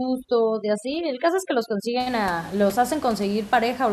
gustos y así. El caso es que los consiguen a, los hacen conseguir pareja o los